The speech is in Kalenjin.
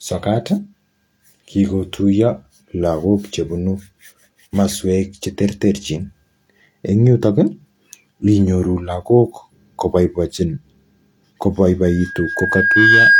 sokat kikotuyo lagok chebunu komoswek cheterterchin en yuton ki inyoru lagok koboichin koboiboitu yekotuyo